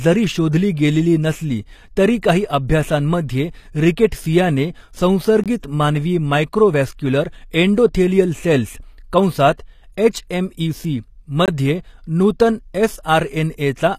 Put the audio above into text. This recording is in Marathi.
जरी शोधली गेलेली नसली, तरी काही अभ्यासांमध्ये, रिकेटसियाने संसर्गित मानवी मायक्रोव्हॅस्क्युलर अँडोथेलियल सेल्स कंसात एचएमईसी मध्ये नूतन एसआरएनएचा